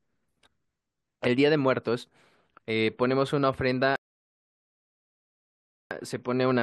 el Día de Muertos, eh, ponemos una ofrenda, se pone una